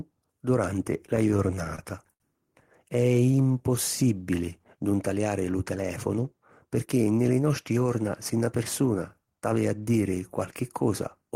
duranti la jurnata. È impòssibili nun taliari lu telèfonu pirchì nni li nostri jorna si na pirsuna t'havi a diri qualchi cosa